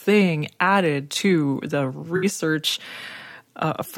thing added to the research uh, for